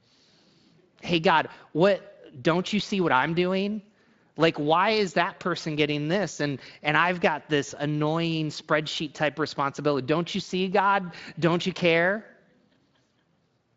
Hey, God, what, don't you see what I'm doing? Like, why is that person getting this? And, and I've got this annoying spreadsheet type responsibility. Don't you see, God? Don't you care?